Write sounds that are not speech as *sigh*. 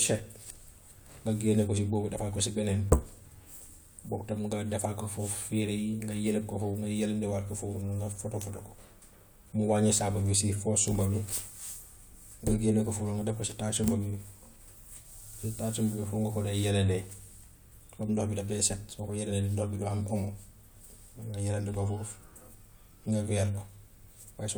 set nga génne ko si boobu defaat ko si beneen, *noise* boobu tam nga defaat ko foofu yére yi nga yëlab ko foofu nga yelandiwaat ko foofu nga yelandiwaat ko foofu noonu nga foto foto ko mu wàññi saabu bi si first sumba bi *noise* nga génne ko foofu nga def ko si two sumba bi si two sumb bi foofu nga ko dee yelandee foofu ndox bi daf dee set, soo ko yelandee rek ndox bi du am omo, nga yelandi ko foofu nga weer ko. Waaye soo